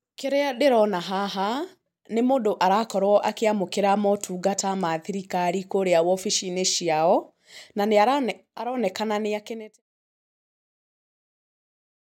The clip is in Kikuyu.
Kĩrĩa ndĩrona haha, nĩ mundũ arakorwo akĩamũkĩra motungata ma thirikari kũrĩa wobici-inĩ ciao, na nĩ aronekana nĩ akenete mũno nĩ motungata marĩa akorwo